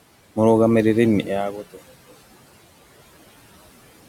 Mũrũgamĩrĩri nĩ agũtũhe mbeca ya gũthii thabarĩ